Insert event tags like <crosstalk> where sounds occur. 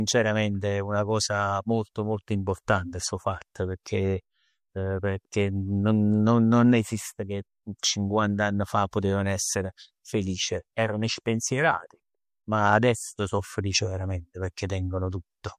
sinceramente è una cosa molto molto importante stu fatt pecchè, <hesitation> pecchè non non esiste che cinquant'anni fa putevan essere felic, putevan essere spensierati, ma adesso so felici verament pecchè tengono tutto.